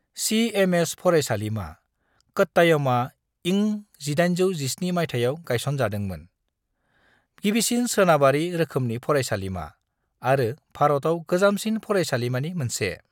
CMS. फरायसालिमा, क'ट्टायमआ इं1817 माइथायाव गायसनजादोमोन, गिबिसिन सोनाबारि रोखोमनि फरायसालिमा, आरो भारतआव गोजामसिन फरायसालिमानि मोनसे।